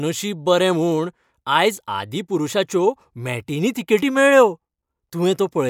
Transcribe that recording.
नशीब बरें म्हूण आयज "आदिपुरुशा"च्यो मॅटिनी तिकेटी मेळ्ळ्यो. तुवें तो